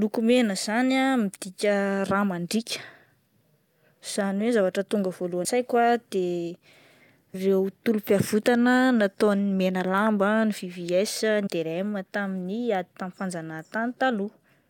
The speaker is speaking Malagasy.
Loko mena zany ah midika rà mandriaka izany hoe zavatra tonga voalohany an-tsaiko ah de ireo tolom-pihavotan'ny Menalamba, ny VVS,ny MDRM tamin'ny ady tamin'ny fanjanahantany taloha.